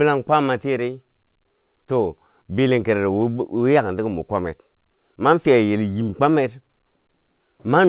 bilang kwaama tiyeri to bilenkere wo we ya kenti ki mo kwamer, mwam fiya yim kwamer, mwan